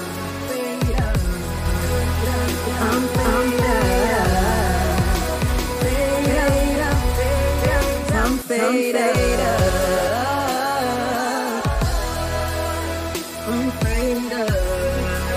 Some fade out I'm fade out